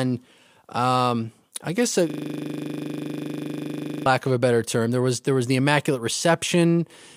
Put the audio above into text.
um, I guess, a, lack of a better term. There was there was the immaculate reception.